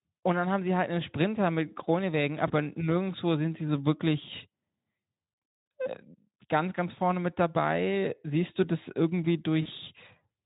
und dann haben sie halt einen Sprinter mit Kronewägen, aber nirgendwo sind sie so wirklich äh, ganz, ganz vorne mit dabei. Siehst du das irgendwie durch